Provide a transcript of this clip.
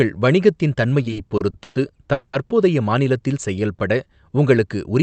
வணிகத்தின் தன்மையைப் பொறுத்து, தற்போதைய மாநிலத்தில் செயல்பட உங்களுக்கு